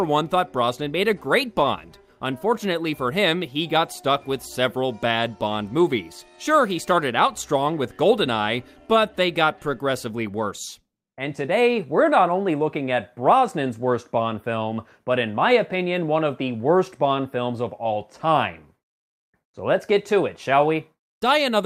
one thought Brosnan made a great Bond. Unfortunately for him, he got stuck with several bad Bond movies. Sure, he started out strong with GoldenEye, but they got progressively worse. And today, we're not only looking at Brosnan's worst Bond film, but in my opinion, one of the worst Bond films of all time. So let's get to it, shall we? Die Another